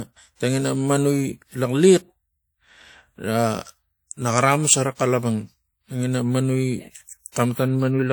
tangina manui laxliaxah naxara axamus xara xalapang ngina a manui matan manui